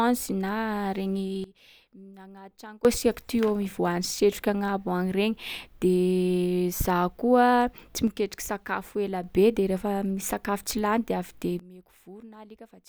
na regny- gn'agnaty trano koa asiako tuyau ivoahan’ny setroky agnambo any regny. De za koa tsy miketriky sakafo ela be. De rehefa misy sakafo tsy lany de avy de meko voro na alika fa tsy